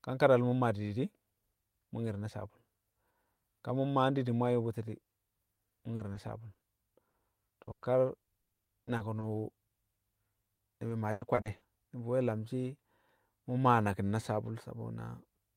Ka nkadal mo̱ mmaa didi di̱ mu̱ nyi̱r na sabul, ko̱ mṵ mmaa ndidi mṵ yang yṵṵ bṵti̱ di̱, mṵ nyṵu̱ na sabul. To̱ kar naki̱n wu ni̱bi̱ maashi̱ kwad e̱, ni̱bi̱ we̱ lamshi̱ mṵ maa naki̱n na sabul sabo na